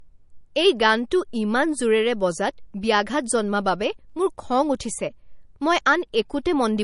এই গানটো ইমান জোৰেৰে বজাত ব্যাঘাত জন্মা বাবে মোৰ খং উঠিছে। মই আন একোতে মন